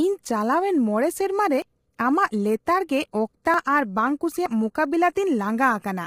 ᱤᱧ ᱪᱟᱞᱟᱣᱮᱱ ᱕ ᱥᱮᱨᱢᱟ ᱨᱮ ᱟᱢᱟᱜ ᱞᱮᱛᱟᱲᱜᱮ ᱚᱠᱛᱟ ᱟᱨ ᱵᱟᱝ ᱠᱩᱥᱤᱭᱟᱜ ᱢᱳᱠᱟᱵᱤᱞᱟᱹ ᱛᱮᱧ ᱞᱟᱸᱜᱟ ᱟᱠᱟᱱᱟ